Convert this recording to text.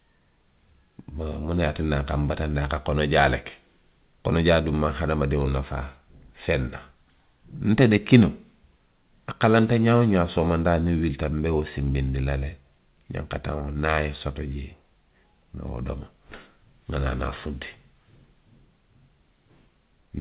muŋ ne ye a tinna a ka nbataandi, a ka kono jaa le ke. konojaa duŋ maŋ hadamladiŋo nafaa fe na. Nte de kinoo, a kalanta ňaa woo ňaa, somondaa niŋ nwilita nbe wo sinbindi la le. ňankataŋo, naa ye sappi jee, nŋa wo domo nŋa naanaa funti.